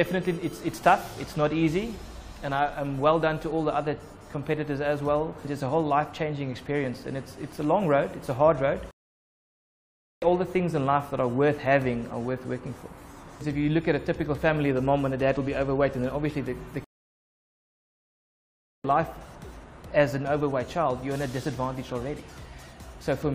definitely, it's, it's tough, it's not easy, and I, I'm well done to all the other competitors as well. It's a whole life-changing experience and it's, it's a long road, it's a hard road, all the things in life that are worth having are worth working for. if you look at a typical family, the mom and the dad will be overweight and then obviously the, the life as an overweight child, you're in a disadvantage already. So for